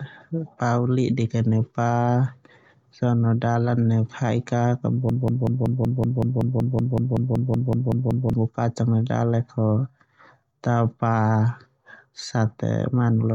pau lidik neu pa so na dala neu hai kaak bumbu fague neu dalek ho tao pa sate manu lo